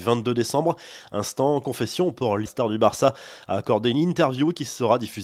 22 décembre. Instant confession pour du Barça, a accordé une interview qui sera diffusée